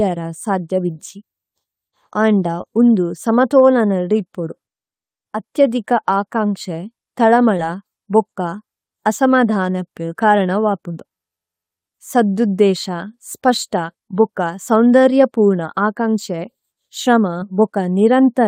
സദ്യവിജ്ജി। ആണ്ഡാ ഉന്ദു സമതോലനല്ഡ ഇപോഡു। അത്യദികാ ആകാംചേ, തലമലാ, ബുക്കാ, അസമാധാനക്കു കാരണാ വാപണു। സദ്ധുദ്ധേശാ, സ്പഷ്ടാ, ബുക്കാ, സഉന്ദര്യപൂര്ണ ആകാംചേ, ശ്രമാ, ബുക്കാ, നിരംതരാ,